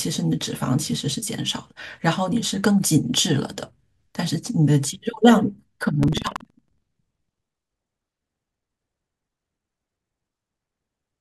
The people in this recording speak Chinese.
其实你的脂肪其实是减少的，然后你是更紧致了的。但是你的肌肉量可能是